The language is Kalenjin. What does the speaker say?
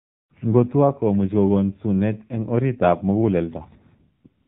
Ngotuok ko much kokon sunet ing orit ap muguleldo.